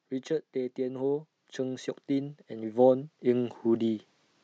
Richard Tay Tian Hoe Chng Seok Tin and Yvonne Ng Uhde